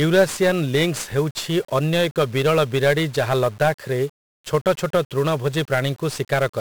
Eurasian lynx ହେଉଛି ଅନ୍ୟ ଏକ ବିରଳ ବିରାଡ଼ି ଯାହା ଲଦ୍ଦାଖ୍‌ରେ ଛୋଟଛୋଟ ତୃଣଭୋଜୀ ପ୍ରାଣୀଙ୍କୁ ଶିକାର